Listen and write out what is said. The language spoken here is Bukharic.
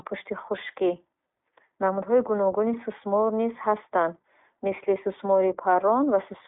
сангпушти хушкӣ. Намудҳои гуногуни сусмор низ ҳастанд, мисли сусмори паррон ва